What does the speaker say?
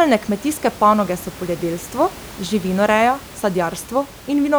kmetijske panoge so poljedelstvo, živinoreja, sadjarstvo in